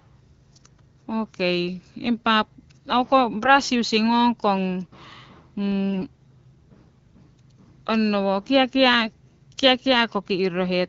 Okei impa o'ko brush using ngongkong onnowo kiakia', kiakia, ko ki'